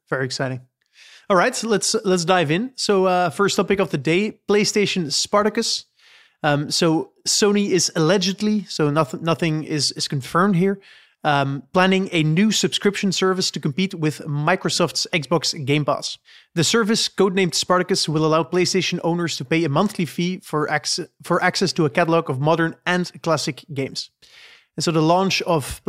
very exciting. All right, so let's let's dive in. So uh, first topic of the day: PlayStation Spartacus. Um, so Sony is allegedly, so nothing nothing is is confirmed here. Um, planning a new subscription service to compete with Microsoft's Xbox Game Pass. The service, codenamed Spartacus, will allow PlayStation owners to pay a monthly fee for, ac- for access to a catalog of modern and classic games. And so the launch of